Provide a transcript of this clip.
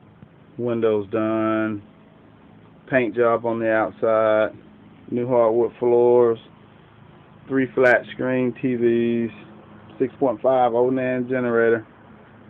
windows done, paint job on the outside, new hardwood floors, three flat screen TVs, 6.5 generator,